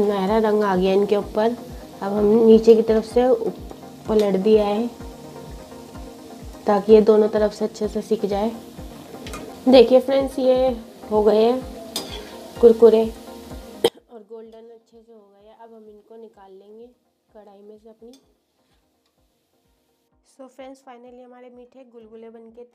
सुनहरा रंग आ गया इनके ऊपर अब हम नीचे की तरफ से पलट दिया है ताकि ये दोनों तरफ से अच्छे से सीख जाए देखिए फ्रेंड्स ये हो गए हैं कुरकुरे और गोल्डन अच्छे से हो गए हैं अब हम इनको निकाल लेंगे कढ़ाई में से अपनी सो फ्रेंड्स फाइनली हमारे मीठे गुलगुले बन के